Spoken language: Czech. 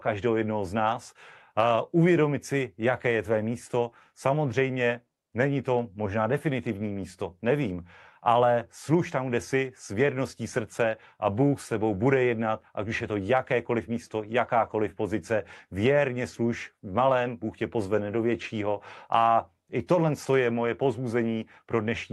každého jednoho z nás. Uh, uvědomit si, jaké je tvé místo. Samozřejmě není to možná definitivní místo, nevím, ale služ tam, kde jsi, s věrností srdce a Bůh s tebou bude jednat, ať už je to jakékoliv místo, jakákoliv pozice. Věrně služ v malém, Bůh tě pozve do většího a i tohle je moje pozbuzení pro dnešní